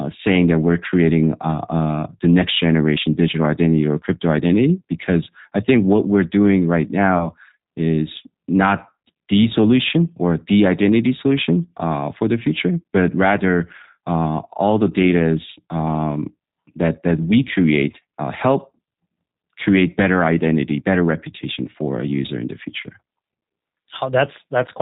saying that we're creating uh, uh, the next generation digital identity or crypto identity. Because I think what we're doing right now is not the solution or the identity solution uh, for the future, but rather uh, all the data um, that that we create uh, help create better identity, better reputation for a user in the future. Oh, that's that's